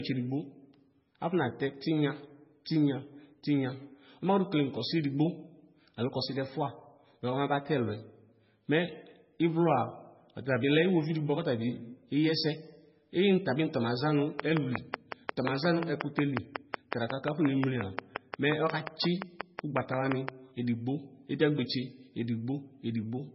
tsedigbo afɔnatɛ tinya tinya tinya mɛ amakʋtʋ kele mʋ kɔsida edigbo alo kɔsidɛfʋa mɛ ɔmabutɛlʋɛ mɛ ivlɔa ɔtabilɛ iwoviʋ di bʋakʋ ɔta bi eyi ɛsɛ eyi nʋ tabi tɔmaza nʋ ɛluli nʋ tɔmaza nʋ ɛkʋtɛli fraka fɔne mlia mɛ ɔkatsi ʋgbatawini edigbo ediyagbetse edigbo edigbo